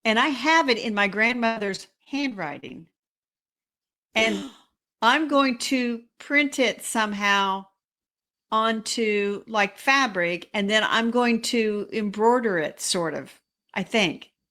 and I have it in my grandmother's handwriting. And I'm going to print it somehow onto like fabric and then I'm going to embroider it sort of, I think.